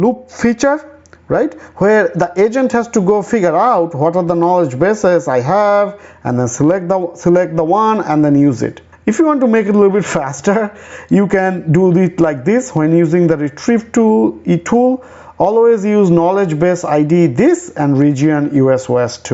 loop feature, right? Where the agent has to go figure out what are the knowledge bases I have, and then select the, select the one and then use it. If you want to make it a little bit faster, you can do it like this when using the retrieve tool, e tool always use knowledge base ID this and region USOS